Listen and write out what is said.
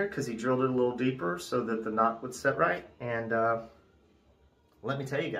because he drilled it a little deeper so that the knot would set right. And uh, let me tell you